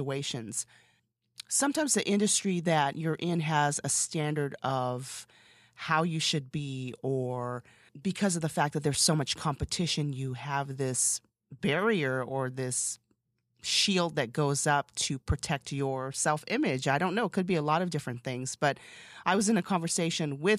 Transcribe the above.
situations. Sometimes the industry that you're in has a standard of how you should be or because of the fact that there's so much competition, you have this barrier or this shield that goes up to protect your self image. I don't know. It could be a lot of different things. But I was in a conversation with